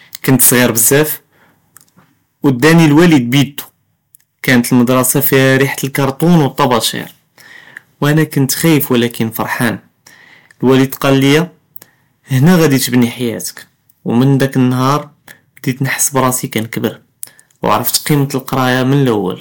كنت צע׳יר بزאף ודאני אלואלד בידו، כאנת למדרסה פיה ריחת אלכּארטון ואלטבאשיר، ואנא كنت ח׳איף ולכּן פרחאן אלואלד קאל ליא האנא ע׳די תבני חיאתך ומן האדכּ נהאר בדית נחס ראסי כנכּבר וע׳רפת קימאת לקראיא מאללול.